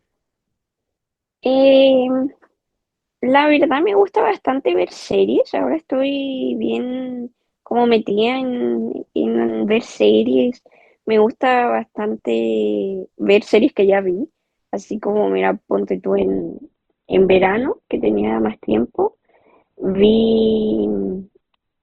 La verdad me gusta bastante ver series, ahora estoy bien como metida en, en ver series, me gusta bastante ver series que ya vi, así como mira, ponte tú en, en verano, que tenía más tiempo, vi